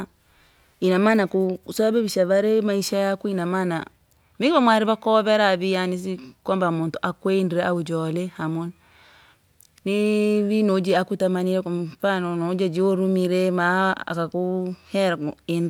inamana ku- kusababisha vari maisha yaku inamana vingi! Vamwari vakovera vii si- kwamba muntu akwendire au njoli hamnoa. Nii vinoji niakutamanirye kwamfano nojaju warumire maa- akakuhera mu-